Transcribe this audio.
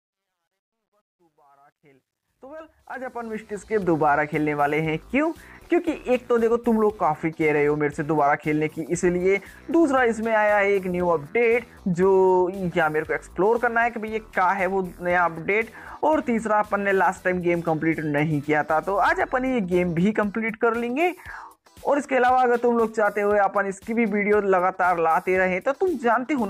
जीते या हारे तू बस दोबारा खेल तो वेल आज अपन मिस्ट स्केप दोबारा खेलने वाले हैं क्यों क्योंकि एक तो देखो तुम लोग काफ़ी कह रहे हो मेरे से दोबारा खेलने की इसलिए दूसरा इसमें आया है एक न्यू अपडेट जो या मेरे को एक्सप्लोर करना है कि भाई ये क्या है वो नया अपडेट और तीसरा अपन ने लास्ट टाइम गेम कंप्लीट नहीं किया था तो आज अपन ये गेम भी कंप्लीट कर लेंगे और इसके अलावा अगर तुम लोग चाहते हो अपन इसकी भी वीडियो लगातार लाते रहे तो तुम जानते हो